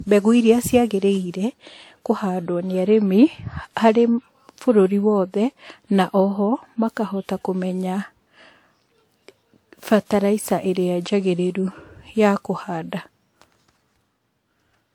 mbegũ iria ciagĩrĩire nĩ kũhandwo nĩ arĩmi harĩ bũrũri wothe, na o ho makahota kũmenya bataraica ĩrĩa njagĩrĩru ya kũhanda.